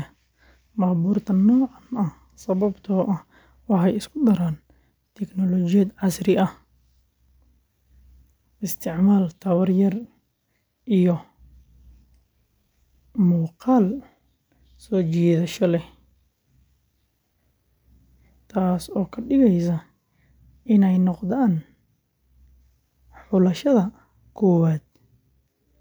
baabuurta noocaan ah sababtoo ah waxay isku daraan tignoolajiyad casri ah, isticmaal tamar yar, iyo muuqaal soo jiidasho leh, taasoo ka dhigaysa inay noqdaan xulashada koowaad